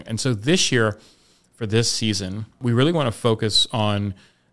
And so this year, for this season, we really want to focus on